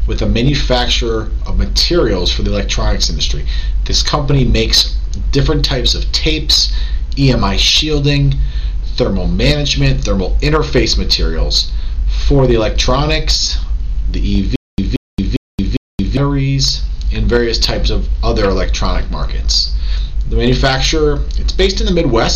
with a manufacturer of materials for the electronics industry? This company makes different types of tapes, EMI shielding, thermal management, thermal interface materials for the electronics, the batteries, and various types of other electronic markets. The manufacturer, it's based in the Midwest